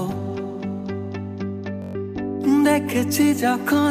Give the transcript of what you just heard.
দেখেছি যখনই